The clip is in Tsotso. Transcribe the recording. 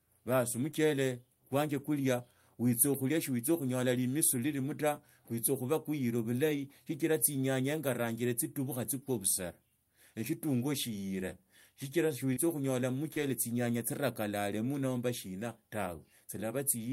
Baas omuchile kwanje kulia witsakhulia shiwitsa khunyola limisi lilimo ta kwitsa khaba kuiren bulahi sichila chinyanya engarangila toilibukhatsikwa obasera eshitunguo shire sichila siwitsa khunyola mmuchele isinyanya tsirakaleemo nomba shina tawe tsilabaa tsiire